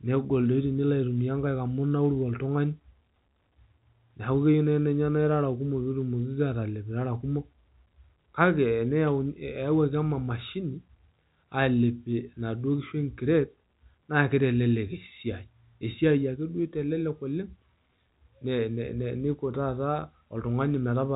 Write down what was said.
,negol doi tenilo aitumia nkaik amu inauru oltungani .neaku keyieu ninye nai naa irara kumok pitumokiki atalep irara kumok , kake eyawuaki ena mashini alepie inaduoo kishu enkired naa kitelelek esiai. esiai ake duo itelelek oleng ne ne neiko taata oltungani metapala